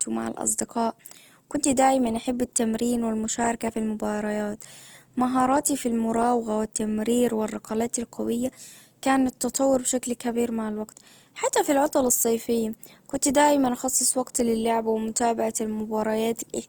ومع الاصدقاء. كنت دايما احب التمرين والمشاركة في المباريات. مهاراتي في المراوغة والتمرير والركلات القوية. كان التطور بشكل كبير مع الوقت. حتى في العطل الصيفية. كنت دائما اخصص وقت للعبة ومتابعة المباريات